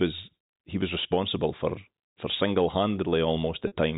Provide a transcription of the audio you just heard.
was he was responsible for for single handedly almost at times